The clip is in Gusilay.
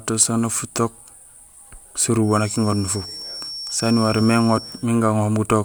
soni futook surubo nak iŋoot nufuk, saan iwaarmé iŋoot mi gaŋohoom gutook